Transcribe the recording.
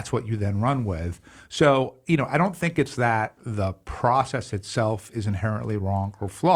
what you then run with. So, you know, I don't think it's that the process itself is inherently wrong or